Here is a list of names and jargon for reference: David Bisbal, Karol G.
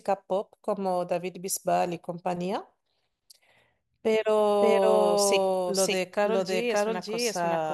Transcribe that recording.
pop como David Bisbal y compañía, pero sí, lo de Karol G es una cosa.